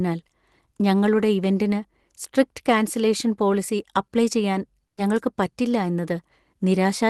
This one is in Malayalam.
, ഞങ്ങളുടെ ഇവന്‍റിന് സ്ട്രിക്ട് കാൻസലേഷൻ പോളിസി അപ്ലൈ ചെയ്യാൻ ഞങ്ങൾക്ക് പറ്റില്ല എന്നത്